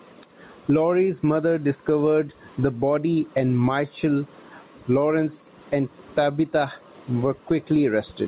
Laurie's mother discovered the body and Michelle, Lawrence, and Tabitha were quickly arrested.